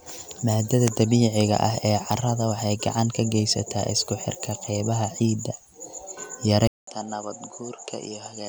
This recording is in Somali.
Maaddada dabiiciga ah ee carrada waxay gacan ka geysataa isku xidhka qaybaha ciidda, yaraynta nabaad guurka iyo